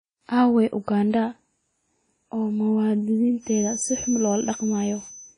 Aaway Uganda oo muwaadiniinteeda si xun loola dhaqmayo?